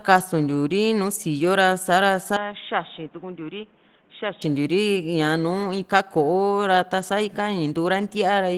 sakasuntiu ri nùù síyoo ra sa´ra sa xaxi tuntiuri xaxintiu ri ñaa nùù in ka´a ko´o ra sa ika in ntura ntíaa